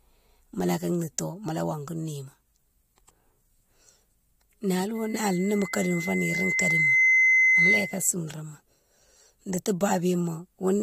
mola ka nitto mola wangou nima. naliwo nayil ni mo kadine fo nire kadine ma, mola yike a simramo, dédi bobiyone ma, ghounne